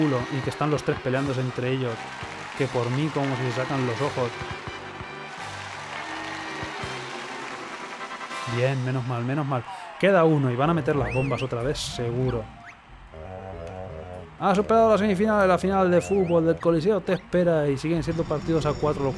culo y que están los tres peleándose entre ellos, que por mí como si se sacan los ojos. Bien, menos mal, menos mal. Queda uno y van a meter las bombas otra vez, seguro. Ha superado la semifinal de la final de fútbol del Coliseo, te espera y siguen siendo partidos a cuatro, lo